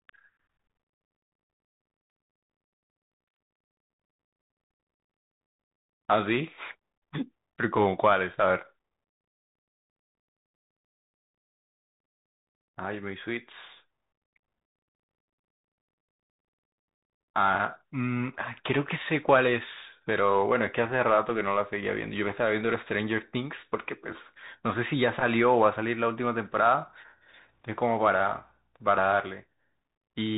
¿Ah, sí? ¿Pero como cuáles? A ver. Ay, mis suites. Ah, mm, ah, creo que sé cuál es, pero bueno, es que hace rato que no la seguía viendo. Yo me estaba viendo era Stranger Things porque pues no sé si ya salió o va a salir la última temporada, es como para, para darle.